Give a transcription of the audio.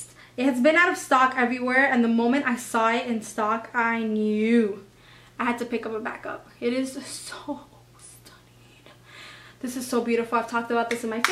It has been out of stock everywhere and the moment I saw it in stock, I knew I had to pick up a backup. It is so this is so beautiful. I've talked about this in my